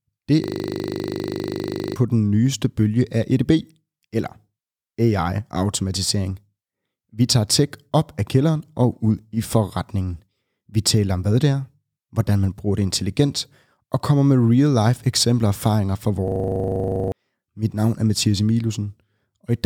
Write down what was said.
Det på den nyeste bølge af EDB, eller AI-automatisering. Vi tager tech op af kælderen og ud i forretningen. Vi taler om hvad det er, hvordan man bruger det intelligent, og kommer med real-life eksempler og erfaringer fra vores Mit navn er Mathias Emilussen, og i